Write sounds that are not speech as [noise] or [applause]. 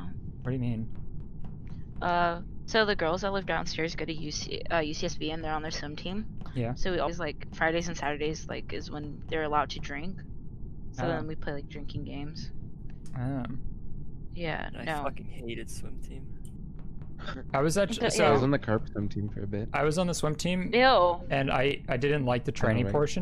What do you mean? Uh, so the girls that live downstairs go to UC, uh, UCSB and they're on their swim team. Yeah. So we always like Fridays and Saturdays like is when they're allowed to drink. So uh, then ah. we play like drinking games. Um. Yeah. I no. fucking hated swim team. I was actually [laughs] so yeah. I was on the carp swim team for a bit. I was on the swim team. Ew. And I I didn't like the training right. portion,